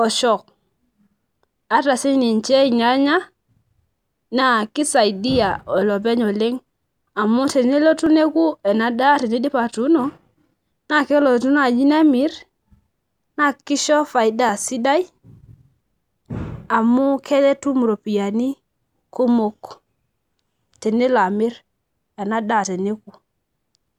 mpoosho, ata sii ninche irnyanya, naa kisaidia olopeny oleng. amu tenelotu neku ena daateneidip atuuno. naa kelotu naaji nemir.na kisho faida sidai, amu ketum iropiyiai kumok. tenelo amir ena daa teneku.